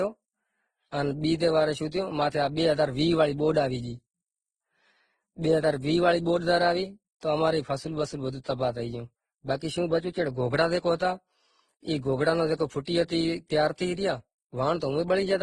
ہرناکشپ نام ری کوئی راکش ہتی ای ناں ماری مطلب اینے حساب تھیں مطلب تھاتو رہے ارہو ہولی مناوتا آئی رہاں ای چھوٹیوں مطلب چوڈانہں اگسٹ تھیو ارہو، چوڈانہں اگسٹ اونڑیہہ سو ستیتالیہہ میں آزاد تھیو تو ان پاکستان مطلب کہ انڈیا